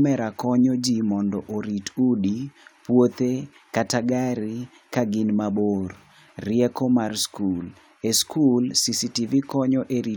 Kamera konyo ji mondo orit udi, puothe kata gari kagin mabor. Rieko mar skul. E sikul CCTV konyo e rito